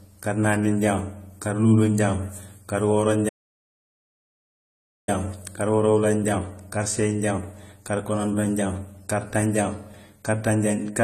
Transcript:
kari naaninjaŋo, kari luulunjaŋo, wooronjaŋo, kari woorowulanjaŋo, kari seyinjaŋo, kari konontonjaŋo, kari tanjaŋo, kari